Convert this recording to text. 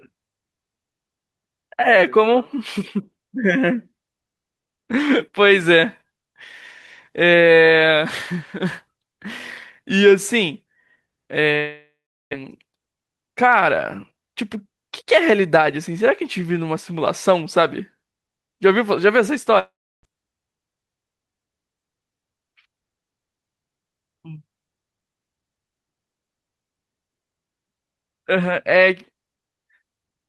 é como, pois é. É. E assim, é, cara, tipo, o que que é realidade assim? Será que a gente vive numa simulação, sabe? Já ouviu, fa- já viu essa história? Aham, é,